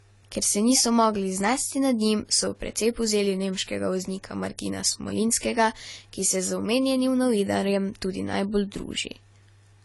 Ker se niso mogli znesti nad njim, so v precep vzeli nemškega voznika Martina Smolinskega, ki se z omenjenim novinarjem tudi najbolj druži.